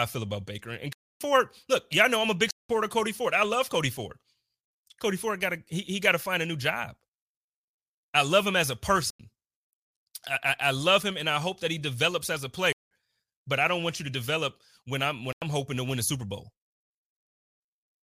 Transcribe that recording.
I feel about Baker and Ford. Look, y'all know I'm a big supporter of Cody Ford. I love Cody Ford. Cody Ford got to he, he got to find a new job. I love him as a person. I, I, I love him, and I hope that he develops as a player. But I don't want you to develop when I'm when I'm hoping to win a Super Bowl.